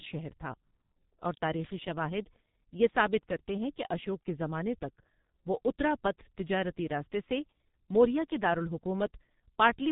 شہر تھا، اور تاریخی شواہد یہ ثابت کرتے ہیں کہ اشوک کے زمانے تک، وہ اتراپتھ تجارتی راستے سے موریا کے دارالحکومت پاٹلی